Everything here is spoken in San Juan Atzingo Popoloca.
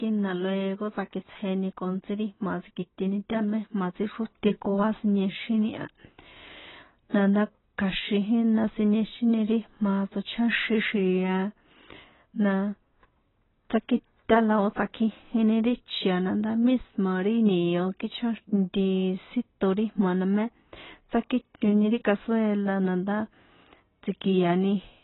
na luego tsakitsjeni con ntsi ri ijma̱ tsikiteni tamé jma̱ tsíxrótekoa siniexin ni a nandá kja̱xin ina siniexini ri ijma̱ a tsochjáxin xia na tsakí tana la o̱ tsakjijini ri ichi̱ ndá misma ri nio kíchjá nti síton ri ijma̱ na mé tsíkito ri cazuela na ndá tsikiani